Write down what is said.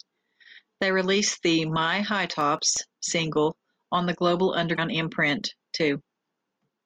They released the "My Hi Tops" single on the Global Underground imprint, too.